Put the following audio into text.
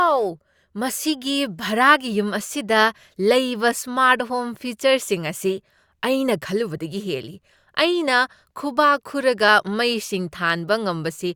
ꯋꯥꯎ, ꯃꯁꯤꯒꯤ ꯚꯔꯥꯒꯤ ꯌꯨꯝ ꯑꯁꯤꯗ ꯂꯩꯕ ꯁ꯭ꯃꯥꯔꯠ ꯍꯣꯝ ꯐꯤꯆꯔꯁꯤꯡ ꯑꯁꯤ ꯑꯩꯅ ꯈꯜꯂꯨꯕꯗꯒꯤ ꯍꯦꯜꯂꯤ꯫ ꯑꯩꯅ ꯈꯨꯕꯥꯛ ꯈꯨꯔꯒ ꯃꯩꯁꯤꯡ ꯊꯥꯟꯕ ꯉꯝꯕꯁꯤ